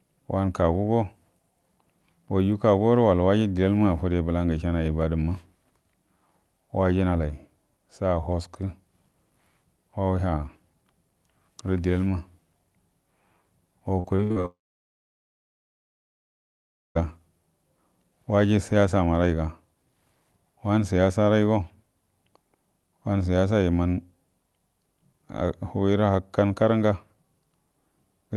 wanə kagugo waju kagu ward wal waji dilalma fade bulangə isha nəga ibadamma wajinalai saga waskə wawi ha rə dilalma wakoi raiga waji siyasama raiga wanə siyasa raigo wanə siyasa imanə a-a huguirə akkanə karənga